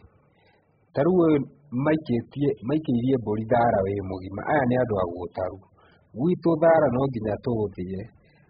ta rĩu ũyũ maikĩtie, maikĩirie mbũri thaara wĩ mũgima, aya nĩ andũ agũtaru. Gwitũ thaara no nginya tũũthĩe